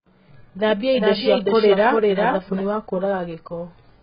Thambia indo cia kũrĩra na thabuni wa kũraga gĩĩko